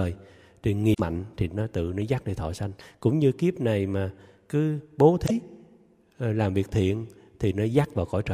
thì nghiệp mạnh thì nó tự nó dắt để thọ sanh cũng như kiếp này mà cứ bố thí ờ, làm việc thiện thì nó dắt vào cõi